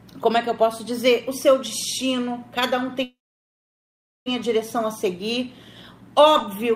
como é que eu posso dizer? O seu destino, cada um tem a direção a seguir. Óbvio